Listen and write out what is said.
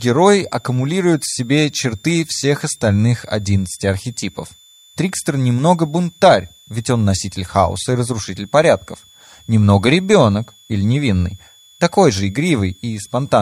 герой аккумулирует в себе черты всех остальных 11 архетипов. Трикстер немного бунтарь, ведь он носитель хаоса и разрушитель порядков. Немного ребенок или невинный. Такой же игривый и спонтанный